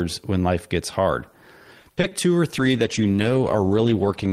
when life gets hard. Pick two or three that you know are really working